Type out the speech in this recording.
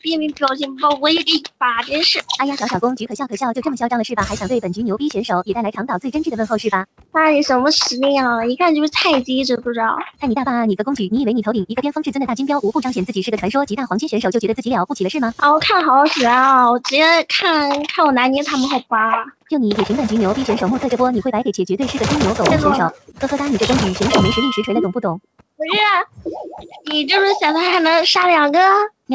便便表情包，我也给你发，真是。哎呀，小小公举，可笑可笑，就这么嚣张了是吧？还想对本局牛逼选手也带来长岛最真挚的问候是吧？那你什么实力啊？一看就是菜鸡，知不知道？菜你大爸啊！你个公举，你以为你头顶一个巅峰至尊的大金标，无不彰显自己是个传说级大黄金选手，就觉得自己了不起了是吗？好看好学啊，我直接看看我拿捏他们。好吧，就你给平本局牛逼选手莫测这波你会白给，且绝对是个吹牛狗的选手。呵呵哒，你这公举选手没实力，实锤了，懂不懂？不是，你这么想他还能杀两个？喵